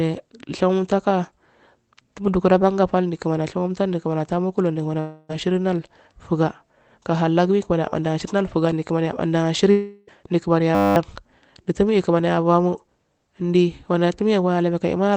shanwutartanka wondu gura fondi kumani ya shawotanka di kumani yal ashini nol puka ka halgi kumani ya bal ashin si ndal fugaga halsi kumani yaba aohin ni luman ya badan nituyi kumani ya ba mo ndi kumani ye tun ye wohwra irara